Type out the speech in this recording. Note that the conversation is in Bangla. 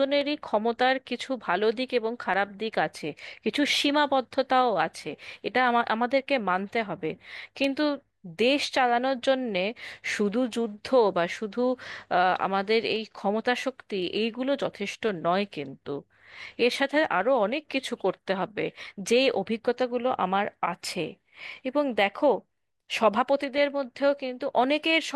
দুজনেরই ক্ষমতার কিছু ভালো দিক এবং খারাপ দিক আছে কিছু সীমাবদ্ধতাও আছে এটা আমা- আমাদেরকে মানতে হবে কিন্তু দেশ চালানোর জন্যে শুধু যুদ্ধ বা শুধু আহ, আমাদের এই ক্ষমতা শক্তি এইগুলো যথেষ্ট নয় কিন্তু এর সাথে আরো অনেক কিছু করতে হবে যেই অভিজ্ঞতাগুলো আমার আছে এবং দেখো সভাপতিদের মধ্যেও কিন্তু অনেকের